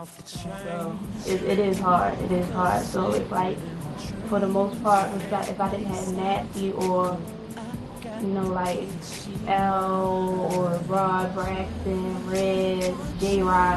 so it, it is hard. It is hard. So it's like, for the most part, if I, if I didn't have Nasty or, you know, like L or Rod Braxton, Red, J-Rock,